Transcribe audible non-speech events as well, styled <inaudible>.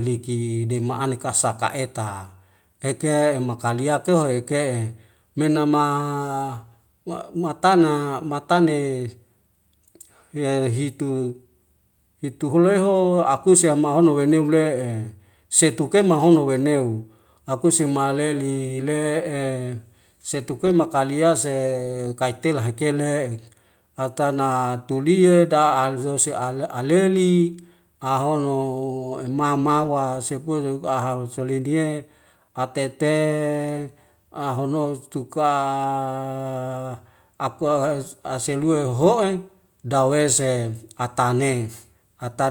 liki de ma'ane kasa ka eta eke imakalia kohe ke'e menama uwa umwatana matane he hitu hitu huleho akuse mahono weniule'e setuke mahono weuneo akuse maleli le'e setukei makaliyase kaitela haikele'e atana tulie da'azose al aleli ahono emamawa <hesitation> atete ahono tuka akua e aselue ho'e dawese atane atane